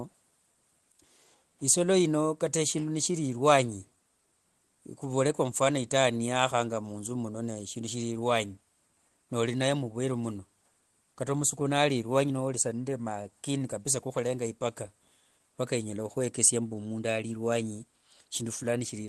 isolo kata eshindu shiri elwanyi, huvole kwa mfano itaa neyahanga munzu muno neshindu shiri elwanyi, norinayo muvweru muno kata msuku nari erwanyi nori sa nde makini kabisaa kohurengera ipaka, ipaka inyala huhuekesia mbu omundu ari alwanyi eyi, eshindu fulani shiri